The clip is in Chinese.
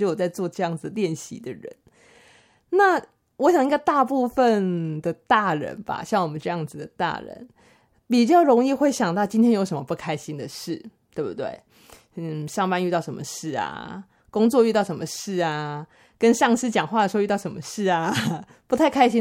就有在做这样子练习的人。那我想，应该大部分的大人吧，像我们这样子的大人，比较容易会想到今天有什么不开心的事，对不对？嗯，上班遇到什么事啊？工作遇到什么事啊？跟上司讲话的时候遇到什么事啊？不太开心